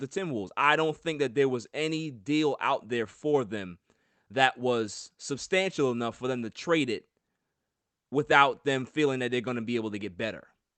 the Timberwolves. I don't think that there was any deal out there for them that was substantial enough for them to trade it without them feeling that they're going to be able to get better.